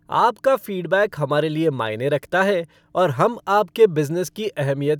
आपका फ़ीडबैक हमारे लिए मायने रखता है और हम आपके बिज़नेस की अहमियत